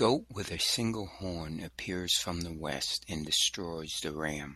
goat with a single horn appears from the west and destroys the ram.